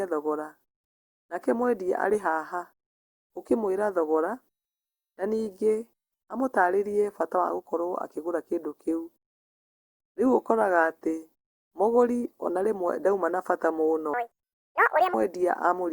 thogora. Nake mwendia arĩ haha gũkĩmwĩra thogora na ningĩ amũtarĩrie bata wa gũkorwo akĩgũra kĩndũ kĩu. Rĩu ũkoraga atĩ mũgũri ona rĩmwe ndauma na bata mũno-ĩ, no ũrĩa mwendia